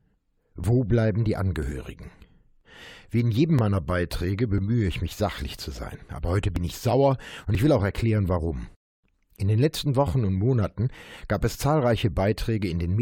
Wo bleiben die Angehörigen? Wie in jedem meiner Beiträge bemühe ich mich sachlich zu sein, aber heute bin ich sauer und ich will auch erklären warum. In den letzten Wochen und Monaten gab es zahlreiche Beiträge in den